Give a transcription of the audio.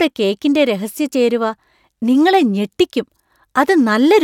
കേക്കിന്‍റെ രഹസ്യ ചേരുവ നിങ്ങളെ ഞെട്ടിക്കും, അത് നല്ല